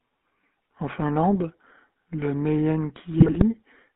En Finlande, le meänkieli